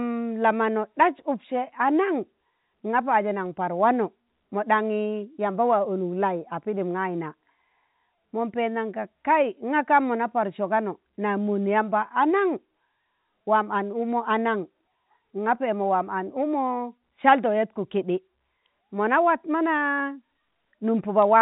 la manọ ɗas ukse anan? nga pazẹ naṇ par wanọ mọ ɗanyi yamba waa ọnụk lai a pidim gayi nạ, mon pendanyi ka kai! ngaka nam mona par soganọ, na mond yamba a nan? waam an ukmo a nan? nga pẹẹmọ waam an ụkmọ saldo yatko keɗe, moọna wad mana num pube